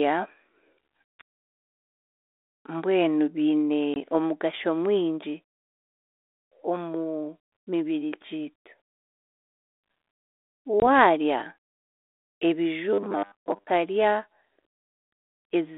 mbwenu biine omugasho mwingi omu mibiri giitu. Waarya ebijuma okarya ezi